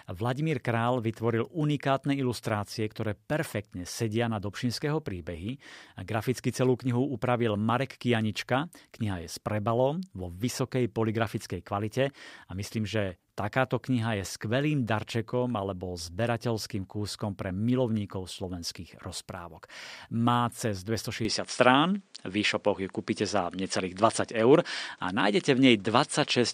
Vladimír Král vytvoril unikátne ilustrácie, ktoré perfektne sedia na Dobšinského príbehy. Graficky celú knihu upravil Marek Kianička. Kniha je s prebalom vo vysokej poligrafickej kvalite a myslím, že Takáto kniha je skvelým darčekom alebo zberateľským kúskom pre milovníkov slovenských rozprávok. Má cez 260 strán, v e-shopoch ju kúpite za necelých 20 eur a nájdete nájdete v nej 26